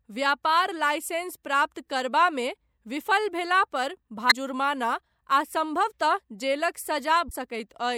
व्यापार लाइसेंस प्राप्त करबा मे विफल भेला पर भारी जुर्माना आ सम्भवतः जेलक सजा सकैत